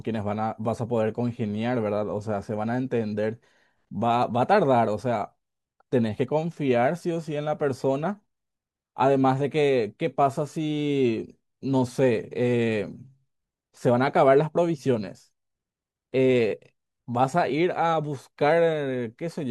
quienes van a, vas a poder congeniar, ¿verdad? O sea, se van a entender. Va, va a tardar, o sea, tenés que confiar sí o sí en la persona. Además de que, ¿qué pasa si, no sé, eh, se van a acabar las provisiones? eh, vas a ir a buscar, eh, qué sé